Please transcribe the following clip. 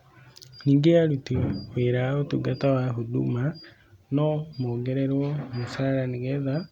Ningĩ aruti wĩra a ũtungata wa huduma no mongererwo mũcara nĩgetha